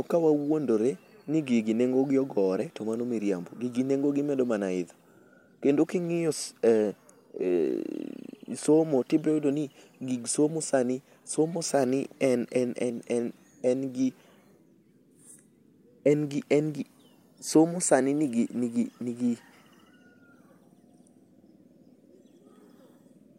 ka wawuondore ni gigi nengogi ogore to mano mitriambo, gigi nengogi medo mana idho. Kendo king'iyo e e somo to ibiro yudo ni gig somo, somo sani en en en, en gi, en gi somo sani en gi nigi nigi